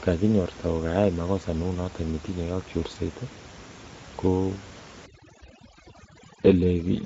kakinyorta ko kayai makosa inoto netinyeke ak chorset ko